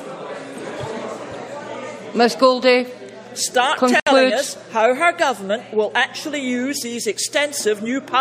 Ms Goldie start concludes. telling us how her government will actually use these extensive new